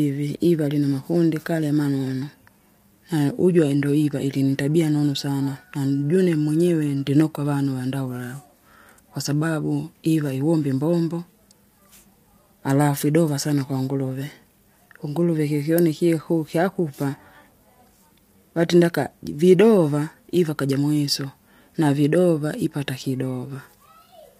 ivari namakundi kalya manunu. Haya uju andoiva ilinitabia nunu sana nanjune mwenyewe ndinokwa avanu vandaula kwasababu iva ivombe imbombo, alafu idoka sana kwanguluve unguve kiyoni ikikukyakupa. Vati ndaka jividova, iva kaja mwiso, navidova ipata kidova.